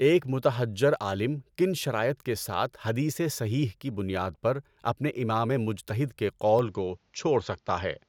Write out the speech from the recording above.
ایک مُتَبَحّر عالم کن شرائط کے ساتھ حدیثِ صحیح کی بنیاد پر اپنے امامِ مُجتَہِد کے قول کو چھوڑ سکتا ہے؟